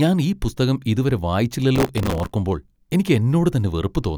ഞാൻ ഈ പുസ്തകം ഇതു വരെ വായിച്ചില്ലലോ എന്നോർക്കുമ്പോൾ എനിക്ക് എന്നോട് തന്നെ വെറുപ്പ് തോന്നുന്നു.